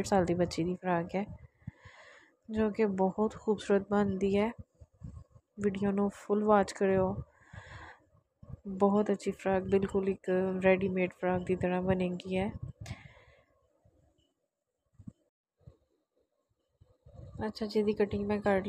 ਸਾਲ ਦੀ ਬੱਚੀ ਦੀ ਫਰਾਕ ਹੈ ਜੋ ਕਿ ਬਹੁਤ ਖੂਬਸੂਰਤ ਬਣਦੀ ਹੈ ਵੀਡੀਓ ਨੂੰ ਫੁੱਲ ਵਾਚ ਕਰਿਓ ਬਹੁਤ ਅੱਛੀ ਫਰਾਕ ਬਿਲਕੁਲ ਇੱਕ ਰੈਡੀਮੇਡ ਫਰਾਕ ਦੀ ਤਰ੍ਹਾਂ ਬਣੇਗੀ ਹੈ ਅੱਛਾ ਜੀ ਦੀ ਕਟਿੰਗ ਮੈਂ ਕਰ